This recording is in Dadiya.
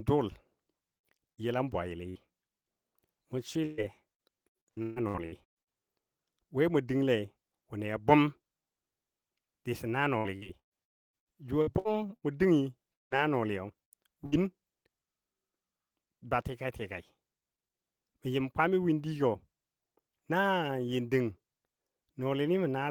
dʊl n yəlam bwayɨli mʊ swɨle n naa nɔɔli we mʊ dənle wʊnɨ a bʊm dəsɔ naa nɔɔligii jʊwa bʊm mʊ dəngi sən naa nɔɔl, win ba tika tikai, mə yɨm kwani win digɔ na yɨ dəng nɔɔli ni mə, naalai